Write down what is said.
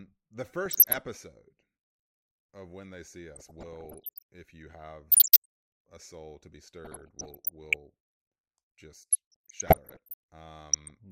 the first episode of when they see us will, if you have a soul to be stirred, will will just shatter it um,